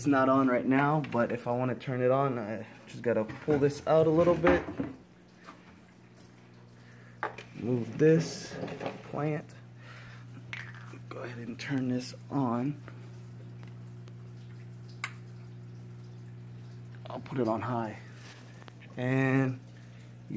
not on right now, but if I want to turn it on, I just got to pull this out a little bit move this plant. Go ahead and turn this on. I'll put it on high. And